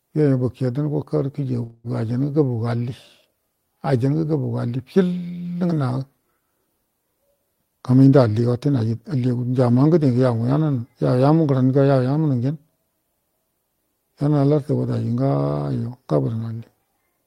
yoyə bakema dango karu kəji ngə ajiyanga gabogu alli gabogu alli fill ngə nama kamaidə alliga wute migau ngəde ngə yau yananə yau yamu ngəranga yau ya munu ngenə yananə halartə go dayi ngayo gabodan alli